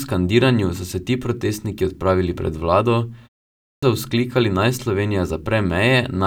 skandiranju so se ti protestniki odpravili pred vlado, so vzklikali, naj Slovenija zapre meje,